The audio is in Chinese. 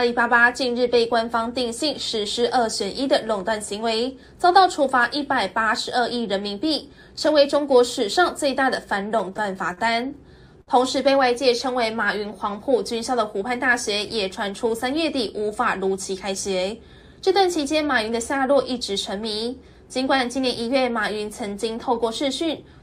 里巴巴近日被官方定性实施二选一的垄断行为，遭到处罚一百八十二亿人民币，成为中国史上最大的反垄断罚单。同时，被外界称为马云黄埔军校的湖畔大学也传出三月底无法如期开学。这段期间，马云的下落一直沉迷。尽管今年一月，马云曾经透过视讯